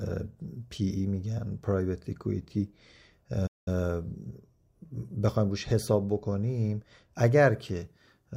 پی ای e میگن پرایوت لیکویتی بخوایم روش حساب بکنیم اگر که